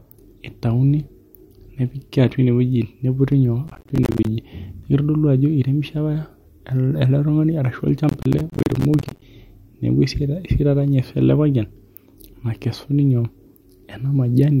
itauni nepiki atua ineweji niputi atua ineweji iremishe apa ele tung'ani ashu olchamba ele oiremoki neeku eisia eesiata ninye ele payian nakesuni nyoo ele